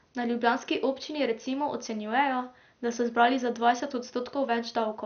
Na ljubljanski občini recimo ocenjujejo, da so zbrali za dvajset odstotkov več davkov.